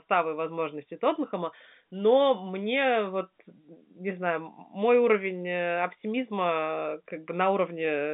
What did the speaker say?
состава и возможностей Тоттенхэма, но мне вот, не знаю, мой уровень э, оптимизма как бы на уровне